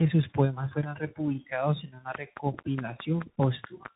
que sus poemas fueran publicados en una recopilación póstuma.